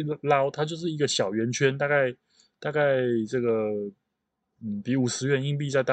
捞，它就是一个小圆圈，大概大概这个嗯，比五十元硬币再